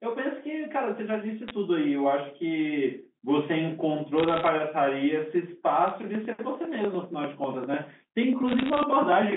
Eu penso que, cara, você já disse tudo aí. Eu acho que você encontrou na palhaçaria esse espaço de ser você mesmo, no final de contas, né? Tem inclusive uma abordagem,